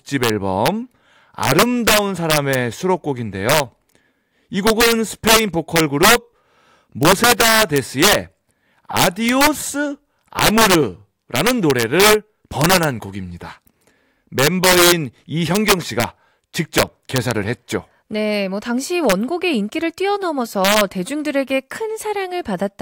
독집 앨범 아름다운 사람의 수록곡인데요. 이 곡은 스페인 보컬 그룹 모세다 데스의 아디오스 아무르라는 노래를 번안한 곡입니다. 멤버인 이현경 씨가 직접 개사를 했죠. 네, 뭐 당시 원곡의 인기를 뛰어넘어서 대중들에게 큰 사랑을 받았다고